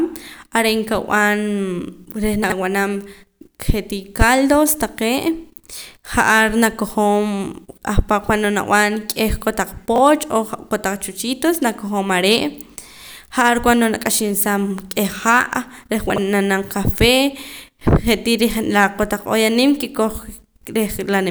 are' nkab'an rej nab'anam je'tii caldos taqee' ja'ar nakojom ahpa' chando nab'an k'eh kotaq pooch o jo' taq chuchitos nakojom are' ja'ar cuando naq'axin saam k'eh ha' reh nab'anam café je'tii reh kotaq olla nim kikoj reh la